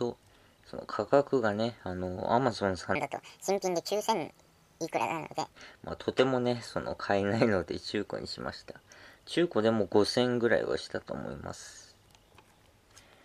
と、その価格がね、あの、アマゾンさんだと新品で9000いくらなので、まあ、とてもね、その買えないので中古にしました。中古でも5000ぐらいはしたと思います。